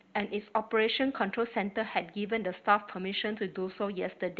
and its operation control centre had given the staff permission to do so yesterday